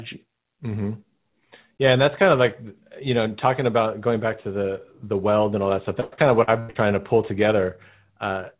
mm-hmm. yeah and that's kind of like you know, talking about going back to the the weld and all that stuff. That's kind of what I've been trying to pull together. Uh,